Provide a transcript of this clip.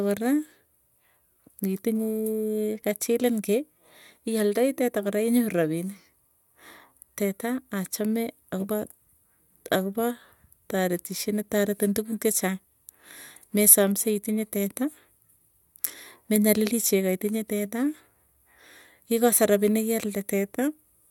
kora ngitinye kachilin kiiy ialdai teta kora inyoru rapinik, teta achame akopa akopa taretisyet ne taretin tukun chechang mesamsei itinye teta, menyalili chego itinye teta kekase rapinik kealde teta,